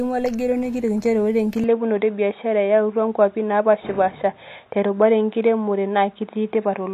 olaigeroni kitok njeree oree elepunoto ebiashara eyatua nkuap naapashipasha, te rubata enkiremore naa kitii tipata